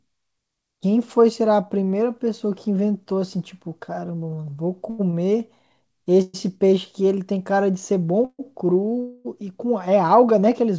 quem foi será a primeira pessoa que inventou assim, tipo, caramba, mano, vou comer esse peixe que ele tem cara de ser bom cru e com é alga, né, que eles